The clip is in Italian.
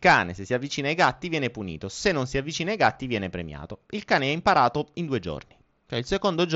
cane, se si avvicina ai gatti, viene punito. Se non si avvicina ai gatti, viene premiato. Il cane ha imparato in due giorni. Cioè, il secondo